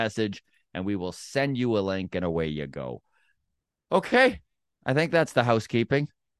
message and we will send you a link and away you go. Okay. I think that's the housekeeping.